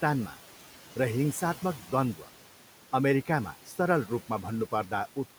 र हिंसात्मक द्वन्द्व, अमेरिकामा, सरल रूपमा भन्नु पर्दा